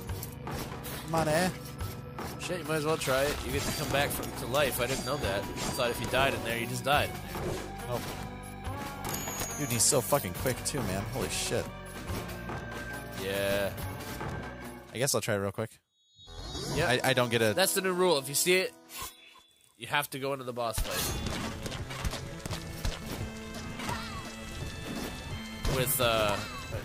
Money. Eh? Shit, you might as well try it. You get to come back from, to life. I didn't know that. I thought if you died in there, you just died Oh. Dude, he's so fucking quick too, man. Holy shit. Yeah. I guess I'll try it real quick. Yeah. I, I don't get it. That's the new rule. If you see it, you have to go into the boss fight. With, uh